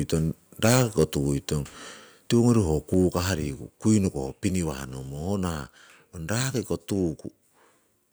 kukuitong, raa kiko tuitong. Tiwogori oh kukah riku, kuinoko honong piniwah nong nongmong, ho nahah, raa kiko tuku,